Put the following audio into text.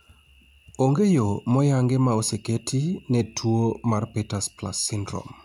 onge yo moyangi mar ma ose keti ne tuo mar Peters plus syndrome